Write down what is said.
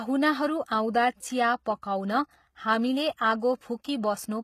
पाहुनाहरू आउँदा चिया पकाउन हामीले आगो फुकिबस्नु